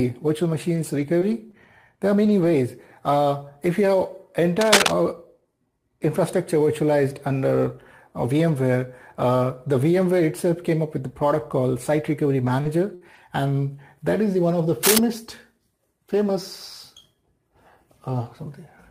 virtual machines recovery? There are many ways. Uh, if you have entire uh, infrastructure virtualized under uh, VMware, uh, the VMware itself came up with a product called Site Recovery Manager, and that is the one of the famous, famous uh, something